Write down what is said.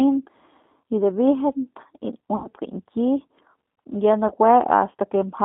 y dibiejent y nauep kañki ya nague asta que mjau